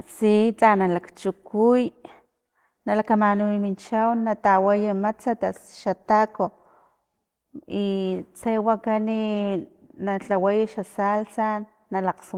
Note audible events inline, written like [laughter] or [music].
asi tsa nalakchukuya na lakamaknuya min chau na tawaya matsat xa taco [hesitation] tse wakan i na lhaway xa salsa na